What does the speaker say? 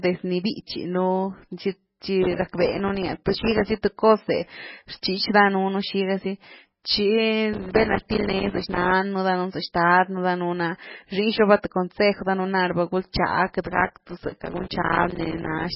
ni bíchy nú, tchi-tchi rackbé nú nia th, xiga zy th cos’e rchich danuunu xiga zy tchi vel na til’de za xnan nú danuun za xtad nú danuu’a rnix raba th consej’w danuun ná raba gulchág queity gack dú zëcka, bgui nxab ni na